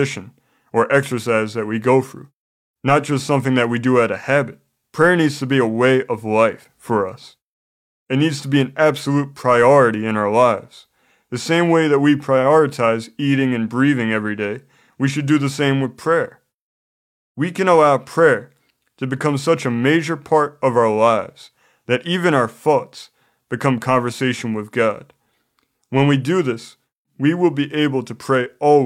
tradition or exercise that we go through, not just something that we do out of habit. Prayer needs to be a way of life for us. It needs to be an absolute priority in our lives. The same way that we prioritize eating and breathing every day, we should do the same with prayer. We can allow prayer to become such a major part of our lives that even our thoughts become conversation with God. When we do this, we will be able to pray